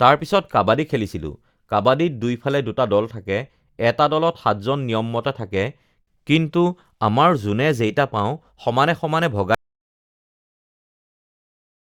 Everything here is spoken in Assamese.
তাৰপিছত কাবাডী খেলিছিলোঁ, কাবাডীত দুইফালে দুটা দল থাকে, এটা দলত সাতজন নিয়মমতে থাকে, কিন্তু আমাৰ যোনে যেইটা পাওঁ সমানে সমানে ভগাই